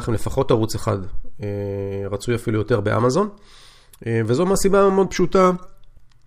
לכם לפחות ערוץ אחד, רצוי אפילו יותר באמזון. וזו מהסיבה מאוד פשוטה,